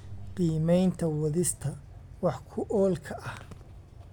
Qiimaynta wadista wax ku oolka ah